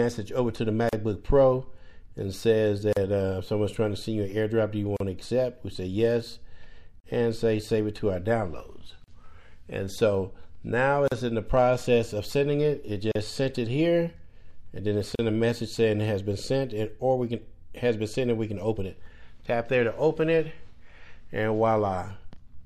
message over to the MacBook Pro and says that uh, someone's trying to send you an airdrop. Do you want to accept? We say yes and say save it to our downloads. And so now it's in the process of sending it. It just sent it here and then it sent a message saying it has been sent and or we can has been sent and we can open it. Tap there to open it and voila